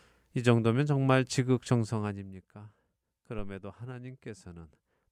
이 정도면 정말 지극정성 아닙니까? 그럼에도 하나님께서는